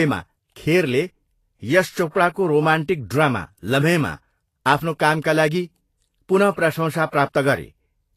खेरले यश चोपडाको romantic drama लम्हेंमा आफ्नो कामका लागि पुन प्रशंसा प्राप्त गरे,